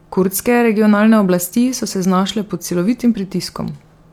Kurdske regionalne oblasti so se znašle pod silovitim pritiskom.